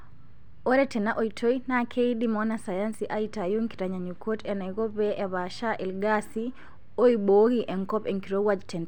Ore tena oitoi naa keidim wanasayansi aitayu nkitanyaanyukot enaiko pee epaasha ilgaasi oibooki enkop enkirowuaj